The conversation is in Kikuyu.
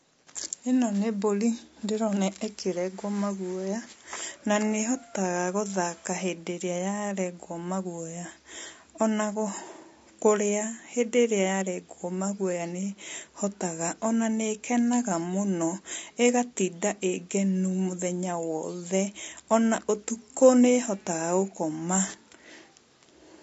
Ĩno nĩ mbũri ndĩrona ĩkĩrengwo maguoya, na nĩ ĩhotaga gũthaka hĩndĩ ĩrĩa yarengwo maguoya. Ona kũrĩa hĩndĩ ĩrĩa yarengwo maguoya nĩ ĩhotaga, ona nĩ ĩkenaga mũno, ĩgatinda ĩngenu mũthenya wothe, ona ũtukũ nĩ ĩhotaga gũkoma.